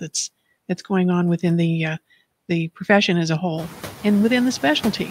that's that's going on within the uh, the profession as a whole and within the specialty.